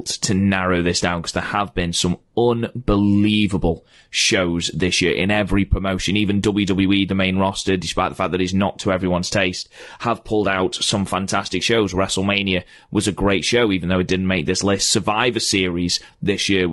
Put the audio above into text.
to narrow this down because there have been some unbelievable shows this year in every promotion. Even WWE, the main roster, despite the fact that it's not to everyone's taste, have pulled out some fantastic shows. WrestleMania was a great show, even though it didn't make this list. Survivor Series this year